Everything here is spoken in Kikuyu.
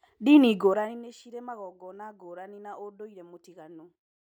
Ndini ngũrani nĩ cirĩ magongona ngũrani na ũndũire mũtiganu.